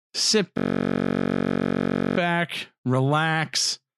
sit back, relax.